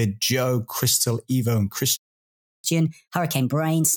Joe, Crystal, Evo and Christian, Hurricane Brain,